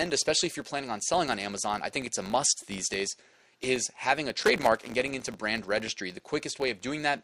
especially if you're planning on selling on Amazon, I think it's a must these days, is having a trademark and getting into brand registry. The quickest way of doing that